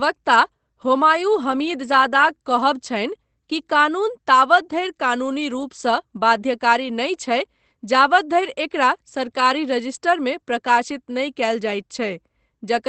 प्रवक्ता होमायूं हमीदजादाक कहब छनि कि कानून तावत धरि कानूनी रूपसँ बाध्यकारी नहि छै जावत धरि एकरा सरकारी रजिस्टरमे प्रकाशित नहि कयल जाइत छै, जकर